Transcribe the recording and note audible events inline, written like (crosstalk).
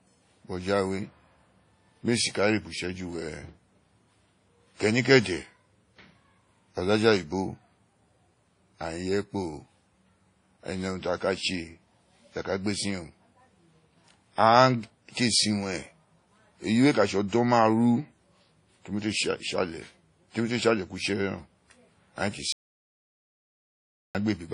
boja we (noise) mi a si ka re ubo utse we ju were keni kedi olaja oyibo aghaan ireye kporo ee ne urun ti a ka tse ti a ka gbe sin oo aa ti a san iwen eyi we ka tse o̦do̦n maaru ti mo te tsiale ku utse we re reen oo aghaan ee te san gba ebi gba